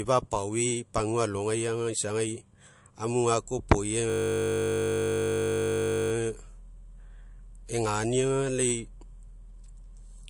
apaoi, pagua alogai ga isagai amu gakao iopoi ga, egani ga, lai